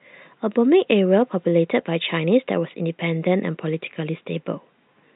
A booming area populated by Chinese that was independent and politically stable